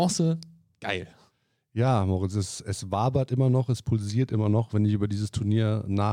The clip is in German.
Bronze, geil. Ja, Moritz, es, es wabert immer noch, es pulsiert immer noch, wenn ich über dieses Turnier